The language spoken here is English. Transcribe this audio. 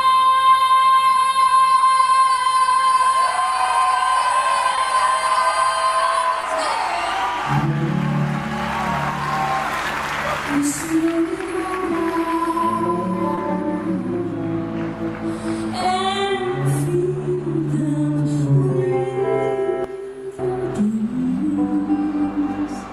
你是。